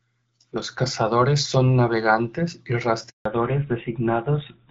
Los Cazadores son navegantes y rastreadores designados